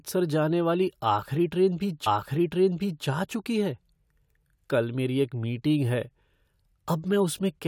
जाने वाली आखिरी ट्रेन भी जा चुकी है? कल मेरी एक मीटिंग है, अब मैं उसमें